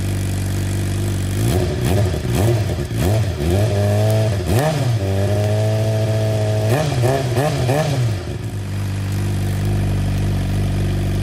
Then, then, then, then, then, then, then, then,